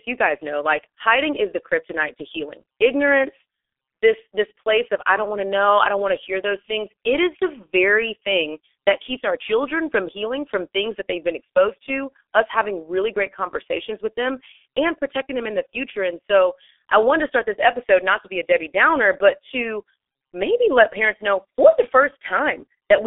You guys know, like hiding is the kryptonite to healing. Ignorance, this this place of I don't want to know, I don't want to hear those things. It is the very thing that keeps our children from healing from things that they've been exposed to. Us having really great conversations with them and protecting them in the future. And so, I wanted to start this episode not to be a Debbie Downer, but to maybe let parents know for the first time that we